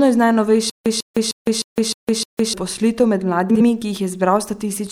je z najnovejšimi zaposlitev med mladimi, ki jih je zbral statistični